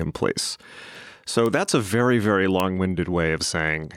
in place. So, that's a very, very long winded way of saying